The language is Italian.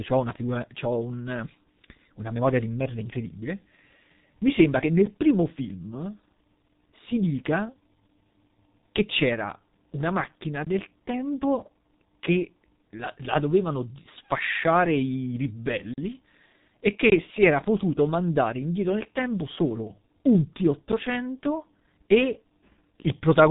ho una figura, ho un, una memoria di merda incredibile. Mi sembra che nel primo film si dica che c'era una macchina del tempo che la, la dovevano sfasciare i ribelli e che si era potuto mandare indietro nel tempo solo un T800 e il